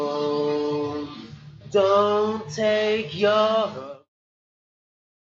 Don't take your aggression out on